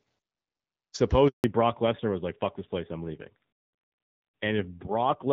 supposedly Brock Lesnar was like, "Fuck this place, I'm leaving." And if Brock